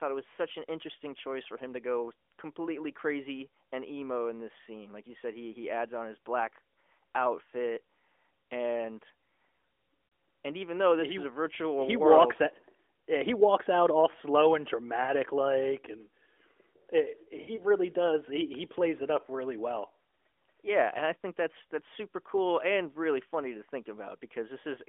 thought it was such an interesting choice for him to go completely crazy and emo in this scene. Like you said, he he adds on his black outfit and and even though this he, is a virtual he world, walks at, yeah, he walks out all slow and dramatic like and it, he really does he, he plays it up really well yeah, and I think that's that's super cool and really funny to think about because this is